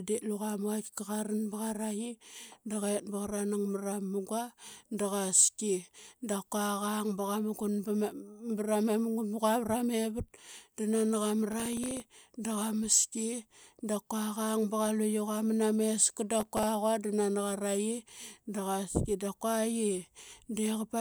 de luqa ma vaitka qaran ba qaraqi da qet ba qa ranang mra ma munga da qaski. Da kua qang ba qa mugun bra ma mungam i qua vra mevat da nani qamra qi da qamaski. Da kua qang ba qa luqi qua mana meska da kua qua da nani qaraqi da qaski da kua ye de qa